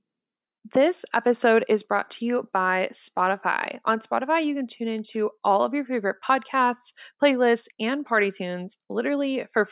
This episode is brought to you by Spotify. On Spotify, you can tune into all of your favorite podcasts, playlists, and party tunes literally for